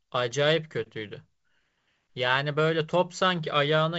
Acayip kötüydü. Yani böyle top sanki ayağına